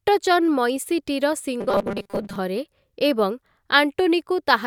କୁଟ୍ଟଚ୍ଚନ୍ ମଇଁଷିଟିର ଶିଙ୍ଗଗୁଡ଼ିକୁ ଧରେ, ଏବଂ ଆଣ୍ଟୋନିକୁ ତାହାର